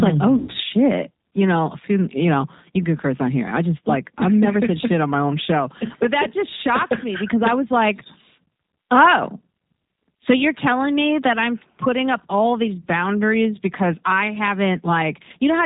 mm. like, oh shit you know, excuse me, you know, you can curse on here. I just like I've never said shit on my own show. But that just shocked me because I was like, "Oh. So you're telling me that I'm putting up all these boundaries because I haven't like, you know how